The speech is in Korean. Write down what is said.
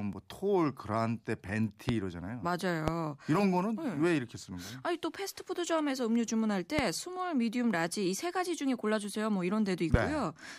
뭐 톨 그란테 벤티 이러잖아요. 맞아요. 이런 거는 네. 왜 이렇게 쓰는 거예요? 아니 또 패스트푸드점에서 음료 주문할 때 스몰, 미디움, 라지 이 세 가지 중에 골라 주세요. 뭐 이런 데도 네. 있고요. 네.